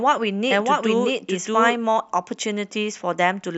and what we need to do is find more opportunities for them to